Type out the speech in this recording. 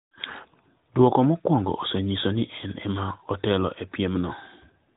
Duoko mokuongo osenyiso ni en ema otelo e piemno